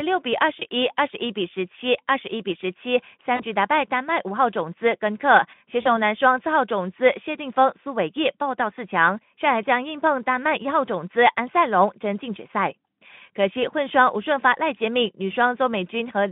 六比二十一、二十一比十七、二十一比十七三局打败丹麦五号种子根克，携手男双四号种子谢定峰、苏伟业报到四强，下来将硬碰丹麦一号种子安塞龙争进决赛。可惜混双吴顺发、赖洁敏，女双邹美君和